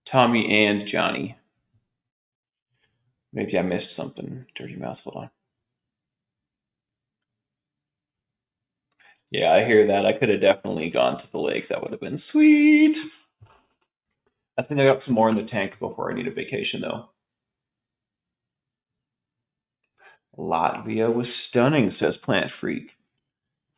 Tommy and Johnny. Maybe I missed something. Dirty mouse. Hold on. Yeah, I hear that. I could have definitely gone to the lake. That would have been sweet. I think I got some more in the tank before I need a vacation, though. Latvia was stunning, says Plant Freak. It's